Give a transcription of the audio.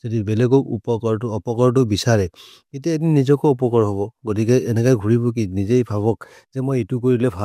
तीक तेने के बेलेगोग है कोई बा अड़ा दिन निज़े फसी बुझिले तीक तेने के बेलेगोग है। कोई बा